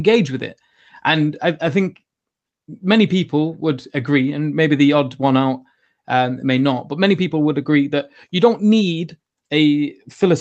engage with it. And I, I think many people would agree, and maybe the odd one out um, may not, but many people would agree that you don't need a